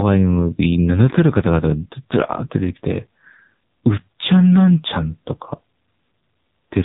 輩の名だたる方々がずらーって出てきて、うっちゃんなんちゃんとか、出